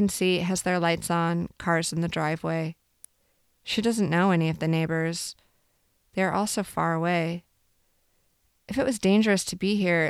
see has their lights on, cars in the driveway. She doesn't know any of the neighbors. They are all so far away. If it was dangerous to be here,